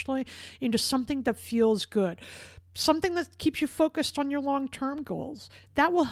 into something that feels good something that keeps you focused on your long term goals. That will